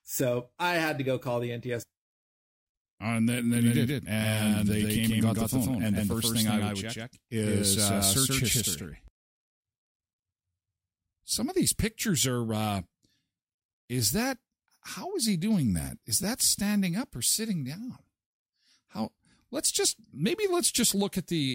So I had to go call the NTS. Uh, and then, and then he did. And they came and got the phone. And the first thing I would check is uh, search history. Some of these pictures are, uh, is that, how is he doing that? Is that standing up or sitting down? How, let's just maybe let's just look at the